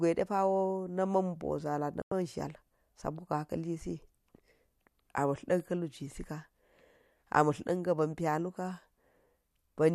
gwa̱i ɗepa̱wo na̱ma̱n baza̱la nama̱n shall sabuga̱ kalisi a mtla̱r ɗan kalu juisika, a mtla̱r ka̱ ban pyalu ban